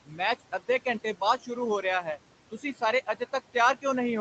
Match ਅੱਧੇ ਘੰਟੇ ਬਾਅਦ ਸ਼ੁਰੂ ਹੋ ਰਿਹਾ ਹੈ। ਤੁਸੀਂ ਸਾਰੇ ਅਜੇ ਤੱਕ ਤਿਆਰ ਕਿਉਂ ਨਹੀਂ